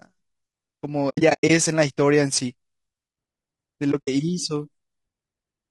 cómo ella es en la historia en sí, de lo que hizo.